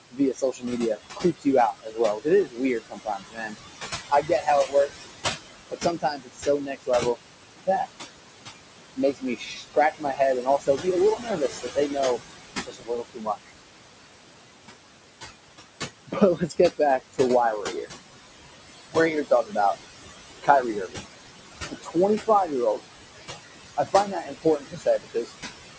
via social media creeps you out as well because it is weird sometimes, man. I get how it works, but sometimes it's so next level that it makes me scratch my head and also be a little nervous that they know just a little too much. But let's get back to why we're here. We're here to talk about Kyrie Irving, the 25 year old. I find that important to say because